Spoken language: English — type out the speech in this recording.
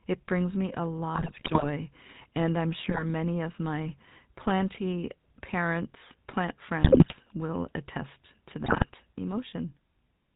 It brings me a lot of joy, and I'm sure many of my planty parents, plant friends will attest to that emotion.